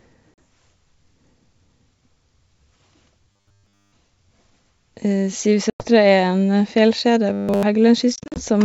Syv søstre er en fjellkjede på Helgelandskysten